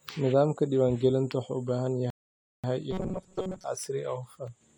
Nidaamka diiwaangelintu wuxuu u baahan yahay inuu noqdo mid casri ah oo hufan.